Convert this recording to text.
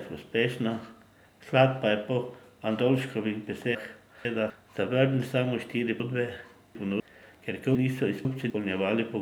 uspešna, sklad pa je po Andoljškovih besedah zavrnil samo štiri ponudbe, ker kupci niso izpolnjevali